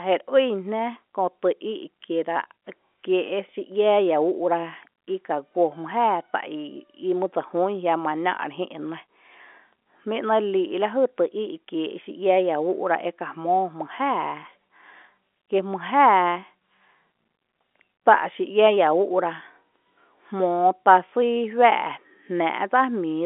jé re ýn jnⱥ köö tý í’ kiee ráa’ kiee’ xí iⱥⱥ iⱥ úu’ rá ika guó mý jáaá tá’ i tá’ i my dsa jún jiama náá’ re jï’ re nɇ jmí’ ‘née’ líi’ lajy tý íi’ kié’ xí iⱥⱥ iⱥ úu’ rá eka jmóo mý jáaá, kí mý jáaá tá’ xí iⱥⱥ i iⱥ úu’ra jmóo tá sýy juⱥⱥ’ jnⱥⱥ’dsa jmíi